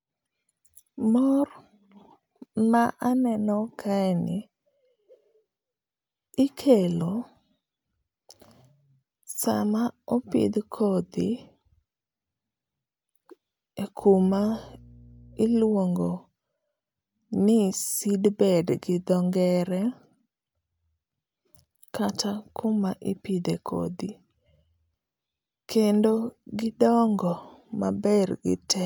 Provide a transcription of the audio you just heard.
Mor ma aneno kae ni, ikelo sama opidh kodhi e kuma iluongo ni seedbed gi dho ngere, kata kuma ipidhe kodhi. Kendo gidongo maber gi te.